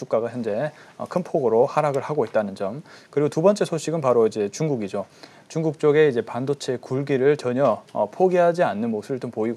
주가가 현재 어, 큰 폭으로 하락을 하고 있다는 점. 그리고 두 번째 소식은 바로 이제 중국이죠. 중국 쪽에 이제 반도체 굴기를 전혀 어, 포기하지 않는 모습을 좀 보이고